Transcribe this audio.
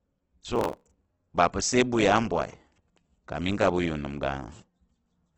so ba pa̱ sai ɓu yà ká̱ mbwai kami kang ɓu yà unəm uga